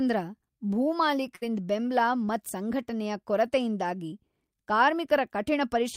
ಭೂಮಾಲೀಕರಿಂದ್ ಬೆಂಬ್ಲ ಮತ್ ಸಂಘಟನೆಯ ಕೊರತೆಯಿಂದಾಗ್ ಕಾರ್ಮಿಕರ ಕಠಿಣ ಪರಿಶ್ರಮ